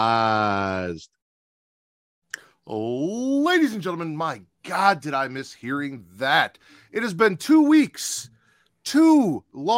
advised. ladies and gentlemen, my God, did I miss hearing that? It has been two weeks, two